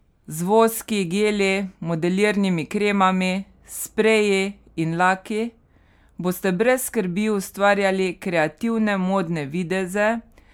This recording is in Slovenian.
Z voski, geli, modelirnimi kremami, spreji in laki boste brez skrbi ustvarjali kreativne modne videze